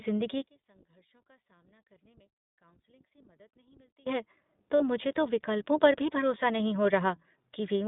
ज़िंदगी के संघर्षों का सामना करने में काउंसलिंग से मदद नहीं मिलती है, तो मुझे तो विकल्पों पर भी भरोसा नहीं हो रहा कि वे